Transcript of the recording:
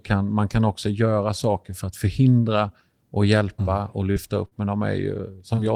kan, man kan också göra saker för att förhindra och hjälpa mm. och lyfta upp. Men de är ju, som jag